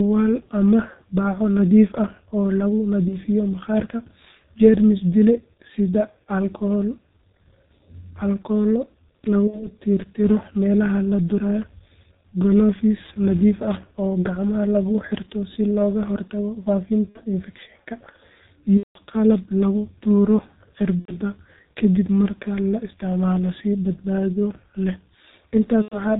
tuwaal ama baco nadiif ah oo lagu nadiifiyo maqaarka, jeermis dile sida aalkolo lagu tirtiro meelaha la durayo, galoofis nadiif ah oo gacmaha lagu xirto si looga hortago faafitaanka infekshanka, iyo qalab lagu tuuro cirbadda kadib marka la isticmaalo si badbaado leh. Intaas waxaa